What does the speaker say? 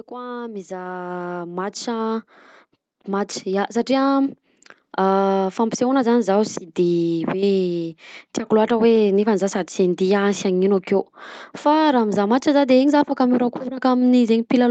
a mizaha match a match ya satria fampisehoana zany zaho sy de hoe hitako laotra hoe nefa zaho sady sy andihy sy hanino akeo fa raha mizaha match zah de iny zah afaka mihorakoraka aminy zay mpilalao